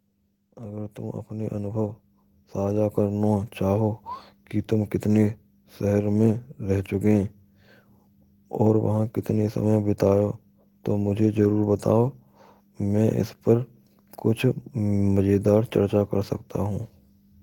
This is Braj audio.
agar tum apne anubhav sajha Krno chaho ki tum kitne sahar ma rah chukeh. Aur wha kitne samay bitayo to mujhe jarur btao. Main is par kuch majedar charcha kar skt hu.